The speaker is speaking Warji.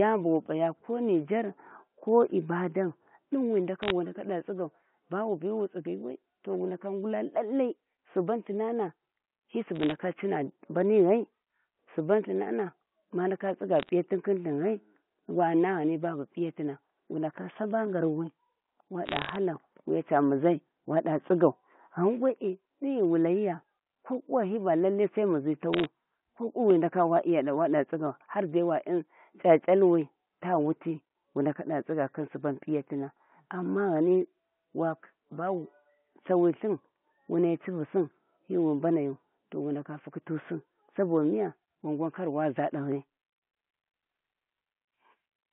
bawu biwi wu tsigyi to ndaka cina mbanighai suban lhinana`a ma daka tsigga p`iyatin khin lthin ghai wana ghani babu p`iyatina to wu nda saba ngarw wa hala wuya ca muzai wada tsiggau ghan wee din ghiwu layiya hiva lallai sai muzi tawu koku iya wa ndaka wada tsiggau har dai wa iri c`ac`alwi ta wuti ndaka da tsigga khin subun p`iyatina amma ghani amma ghani ba wu nahi avu sun hi wi mbanayu to wu ndaka fukutusi sabo khin miya wangwan kada waza.